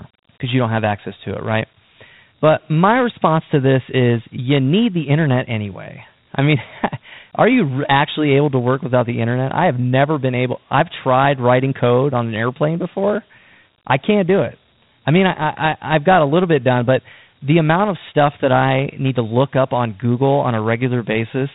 because you don't have access to it, right? But my response to this is you need the internet anyway. I mean, are you actually able to work without the internet? I have never been able, I've tried writing code on an airplane before. I can't do it. I mean, I, I I've got a little bit done, but the amount of stuff that I need to look up on Google on a regular basis